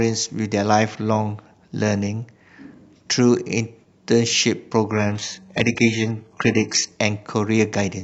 with their Lifelong Learning through internship programmes education credits and career guidance